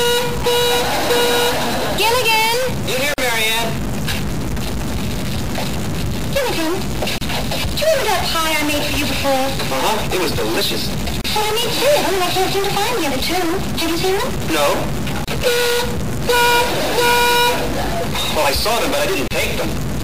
Gilligan! In here, Mary Ann. Gilligan, do you remember that pie I made for you before? Uh-huh. It was delicious. Well, I made three of them, and I can't seem to find the other two. Have you seen them? No. Well, I saw them, but I didn't take them.